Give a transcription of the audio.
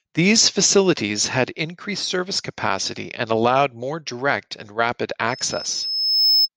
These facilities had increased service capacity and allowed more direct and rapid access.